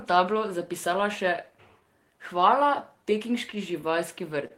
tablo zapisala še: "Hvala, pekinški živalski vrt!